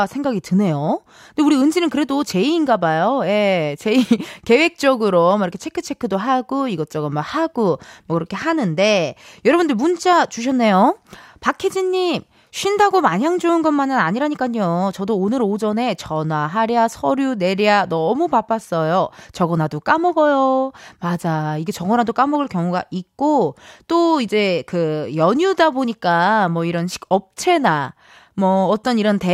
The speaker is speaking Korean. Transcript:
생각이 드네요. 근데 우리 은지는 그래도 제이인가 봐요. 예. 제이 계획적으로 막 이렇게 체크 체크도 하고 이것저것 막 하고 뭐 그렇게 하는데 여러분들 문자 주셨네요. 박혜진님, 쉰다고 마냥 좋은 것만은 아니라니까요. 저도 오늘 오전에 전화하랴, 서류 내랴 너무 바빴어요. 적어놔도 까먹어요. 맞아. 이게 적어놔도 까먹을 경우가 있고, 또 이제 그 연휴다 보니까 뭐 이런 식, 업체나 뭐 어떤 이런